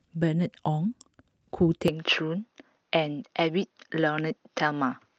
Bernice Ong Khoo Teng Soon and Edwy Lyonet Talma